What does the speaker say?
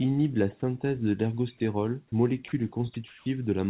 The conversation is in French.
inhibe la synthèse de l'ergostérol, molécule constitutive de la